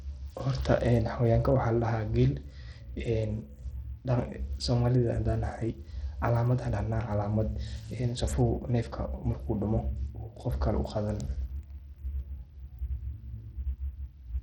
Hoorta oo xawayanga waxa ladaha Geel ee daqanga somalida handanahay, calamadaha Aya inu sifu oo dumoh Qoofkali u Qawan.